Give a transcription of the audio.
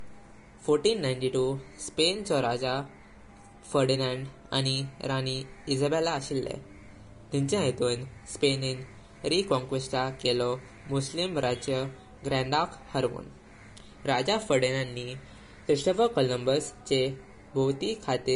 Turkey Europe आणी आशिया चा मोडी पडता। ऑट्टोमन एम्पायर चो राज्य असलो याह जागेर। तींचो राज्य सायसेह वर्षा चललो। तेन्ना इस्तान्बुल क कोंस्तांतीनोपल मांताले। कोंस्तांतीनोपल तेन्ना वापार